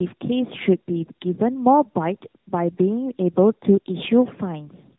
if case should be given more bite by being able to issue fines